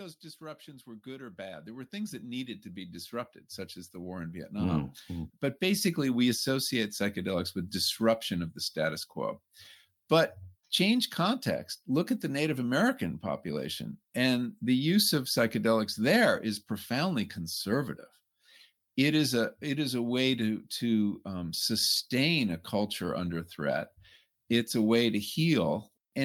those disruptions were good or bad, there were things that needed to be disrupted, such as the war in Vietnam. Mm-hmm. But basically, we associate psychedelics with disruption of the status quo. But change context, look at the Native American population, and the use of psychedelics there is profoundly conservative. It is a it is a way to to um, sustain a culture under threat. It's a way to heal and